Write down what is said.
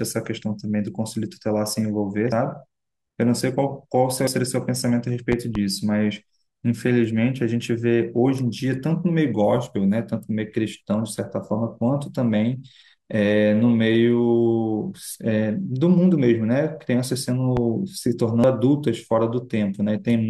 essa questão também do Conselho Tutelar se envolver, sabe? Eu não sei qual, qual seu- seria o seu pensamento a respeito disso, mas infelizmente a gente vê hoje em dia, tanto no meio gospel, né, tanto no meio cristão, de certa forma, quanto também eh, no meio eh, do mundo mesmo, né? Crianças sendo, se tornando adultas fora do tempo, né? E Tem